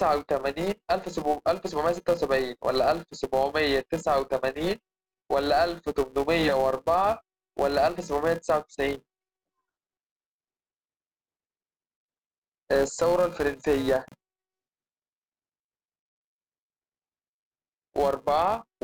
89 1776 ولا 1789 ولا 1804 ولا 1799 الثورة الفرنسية وأربعة